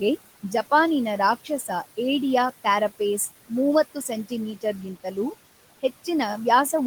ಜಪಾನಿನ ರಾಕ್ಷಸ ಏಡಿಯ ಕ್ಯಾರಪೇಸ್ 30 ಸೆಂಮೀಗಿಂತಲೂ ಹೆಚ್ಚಿನ